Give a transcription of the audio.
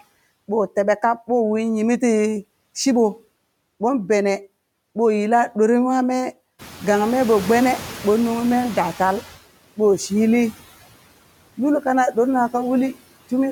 ɓo teɓe kap ɓo wi yimi ti shiɓo ɓon ɓene ɓo yila ɗore nwame gang me ɓo gbene ɓon nunghi men da tal ɓo shili lul kana ɗorna ka uli tumi